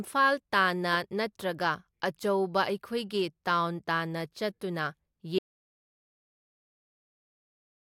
ꯏꯝꯐꯥꯜ ꯇꯥꯟꯅ ꯅꯠꯇ꯭ꯔꯒ ꯑꯆꯧꯕ ꯑꯩꯈꯣꯏꯒꯤ ꯇꯥꯎꯟ ꯇꯥꯟꯅ ꯆꯠꯇꯨꯅ ꯂꯩꯇꯦ꯫